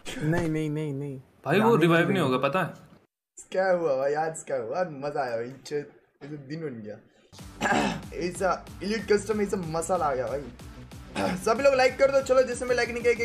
नहीं नहीं नहीं नहीं भाई वो रिवाइव नहीं होगा पता है क्या हुआ भाई आज क्या हुआ मजा आया भाई इस दिन बन गया ऐसा इलीट कस्टम ऐसा मसाला आ गया भाई सब लोग लाइक कर दो चलो जैसे मैं लाइक नहीं किया